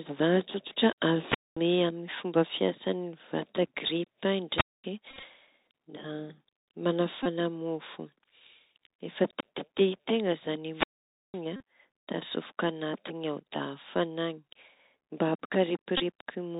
fanazava tsotsotra azo omeña amin'ny fomba fiasa vata grïy pin Da mañafana mofo efa tetehin-teña zañy iñy Da atsofoky añatiñy ao mba apikareporepoky